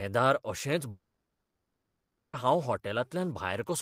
हें दार अशेंच हांव हॉटेलांतल्यान भायर कसों